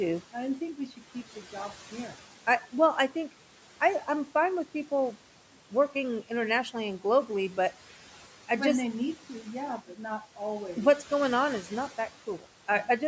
to. I don't think we should keep the jobs here. I well, I think I I'm fine with people working internationally and globally, but I when just they need to, yeah, but not always. What's going on is not that cool. I, I